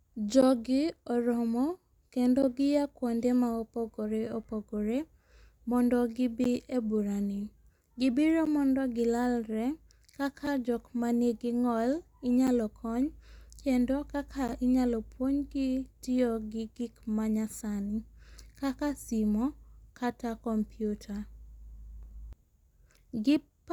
Jogi oromo kendo gia kuonde ma opogore opogore mondo gibi e burani. Gibiro mondo gilalre kaka jok manigi ng'ol inyalo kony. Kendo kaka inyalo puonjgi tiyo gi gik manyasani kaka simo kata kompiuta. Gipango